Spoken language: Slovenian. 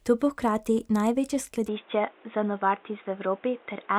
To bo hkrati največje skladišče za Novartis v Evropi ter